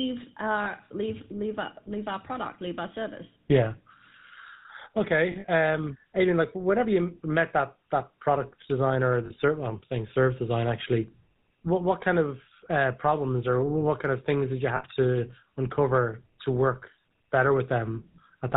our leave leave our leave our product leave our service yeah okay um adrienne like whenever you met that that product designer or the serv- i'm saying service design actually what what kind of uh, problems or what kind of things did you have to uncover to work better with them at